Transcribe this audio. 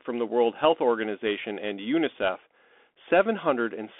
from the World Health Organization and UNICEF, 771